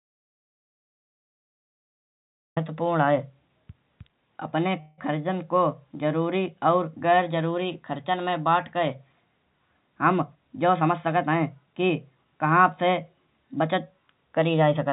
महत्त्वपूर्ण है। अपने खर्चन को जरूरी और गैर जरूरी खर्चन में बाँट केईं हम जौ समझ सकत है। कि कहाँ से बचत करी जायी सकत